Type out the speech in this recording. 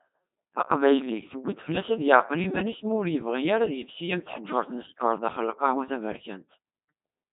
Aqbayli, tuwi-d fell-as ad yeɛqel iman-is ma ur yebɣi ara ad yefsi am teḥjurt n ssekker daxel lqahwa taberkant.